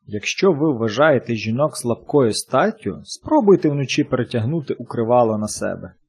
Якщо ви вважаєте жінок слабкою статтю, спробуйте вночі перетягнути укривало на себе.